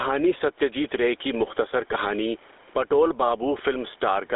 کہانی ستیہ جیت رے کی مختصر کہانی 'پٹول بابو، فلم اسٹار' کا